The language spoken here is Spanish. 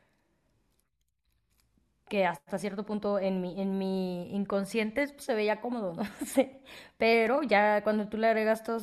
que hasta cierto punto en mi, en mi inconsciente pues, se veía cómodo, no sé. Pero ya cuando tú le agregas todos